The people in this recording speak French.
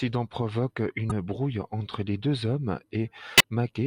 incident provoque une brouille entre les deux hommes et Mackay